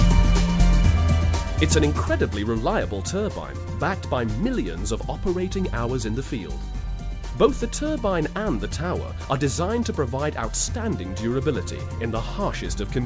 It's an incredibly reliable turbine, backed by millions of operating hours in the field. Both the turbine and the tower are designed to provide outstanding durability in the harshest of